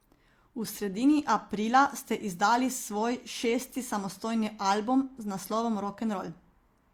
V sredini aprila ste izdali svoj šesti samostojni album z naslovom Rokenrol.